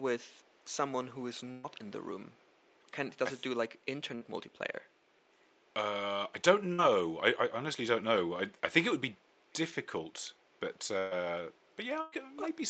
with someone who is not in the room? Can does it do like internet multiplayer? Uh, I don't know. I, I, honestly don't know. I, I think it would be difficult, but uh, but yeah, I could, maybe